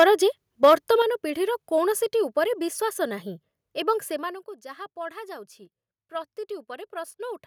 ଯେ ବର୍ତ୍ତମାନ ପିଢ଼ିର କୌଣସିଟି ଉପରେ ବିଶ୍ୱାସ ନାହିଁ, ଏବଂ ସେମାନଙ୍କୁ ଯାହା ପଢ଼ାଯାଉଛି ପ୍ରତିଟି ଉପରେ ପ୍ରଶ୍ନ